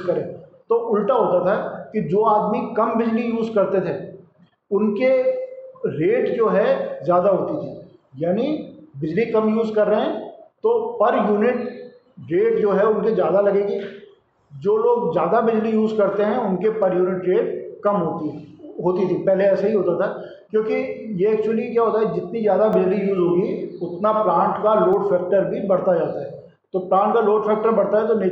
करें तो उल्टा होता था कि जो आदमी कम बिजली यूज़ करते थे उनके रेट जो है ज़्यादा होती थी यानी बिजली कम यूज़ कर रहे हैं तो पर यूनिट रेट जो है उनके ज़्यादा लगेगी जो लोग ज़्यादा बिजली यूज़ करते हैं उनके पर यूनिट रेट कम होती है होती थी पहले ऐसे ही होता था क्योंकि ये एक्चुअली क्या होता है जितनी ज़्यादा बिजली यूज़ होगी उतना प्लांट का लोड फैक्टर भी बढ़ता जाता है तो प्लांट का लोड फैक्टर बढ़ता है तो